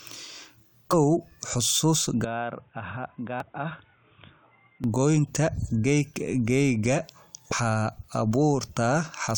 .Xusuus Gaar ah Gooynta keega waxay abuurtaa